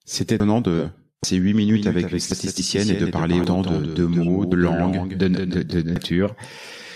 C'est étonnant de passer huit minutes avec une statisticienne et de parler autant de, mots, de langues, de, de, nature.